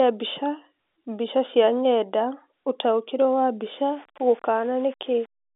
mbica: mbica cia nyenda, ũtaũkeruo wa mbica, gukana nĩ kĩĩ?